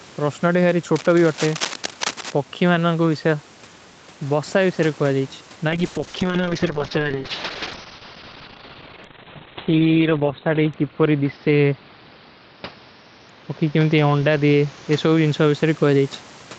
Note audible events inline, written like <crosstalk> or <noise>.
<hesitation> ପକ୍ଖୀ ମାନେ ନିଜୋ ବସ୍ସା କିପରୀ ହାବେ ତିଯାରୀ କରନ ଦୀ।